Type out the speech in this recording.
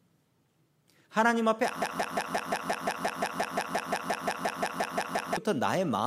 하나님 앞에 그때부터 나의 마음이